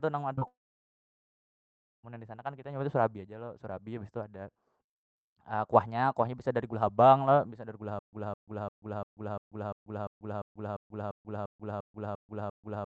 nang ada mun disanakan kita nyebutnya serabi aja lo serabi bistu ada kuahnya- kuahnya biasa dari gula habang lo bisa dari gula